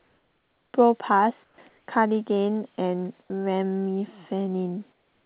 Propass Cartigain and Remifemin